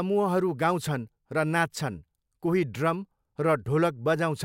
समूहहरू गाउँछन् र नाच्छन्, कोही ड्रम र ढोलक बजाउँछन्।